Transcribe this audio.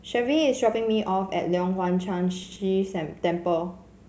Shelvie is dropping me off at Leong Hwa Chan Si Temple